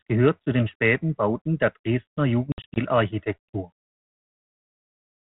gehört zu den späten Bauten der Dresdner Jugendstilarchitektur.